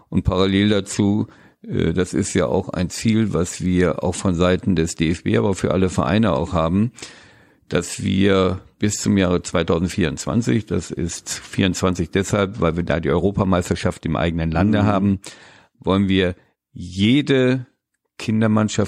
Und parallel dazu, äh, das ist ja auch ein Ziel, was wir auch von Seiten des DFB, aber für alle Vereine auch haben, dass wir bis zum Jahre 2024, das ist 24 deshalb, weil wir da die Europameisterschaft im eigenen Lande mhm. haben, wollen wir jede Kindermannschaft,